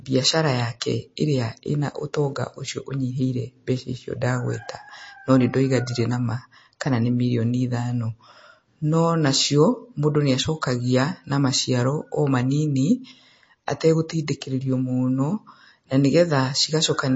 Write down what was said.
biacara yake ĩrĩa ĩna ũtongo ũcio ũnyihĩire mbeca icio ndagweta no nĩ ndoiga ndirĩ nama kana nĩ mirioni ithano. No onacio, mũndũ nĩ acokagia, na maciaro o manini, ategũtindĩkĩrĩrio mũno, na nĩgetha cigacoka